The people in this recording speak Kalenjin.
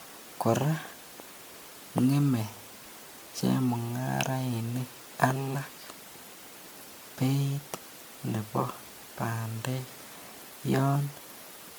koraa ngeme chemungarainik alak Beit Nebo bandek yanganyor